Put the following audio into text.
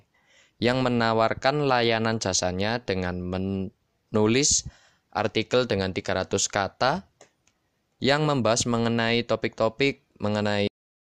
yang menawarkan layanan jasanya dengan menulis artikel dengan 300 kata yang membahas mengenai topik-topik mengenai